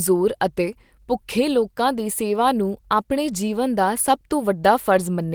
ਕਮਜ਼ੋਰ ਅਤੇ ਭੁੱਖੇ ਲੋਕਾਂ ਦੀ ਸੇਵਾ ਨੂੰ ਆਪਣੇ ਜੀਵਨ ਦਾ ਸਭ ਤੋਂ ਵੱਡਾ ਫ਼ਰਜ਼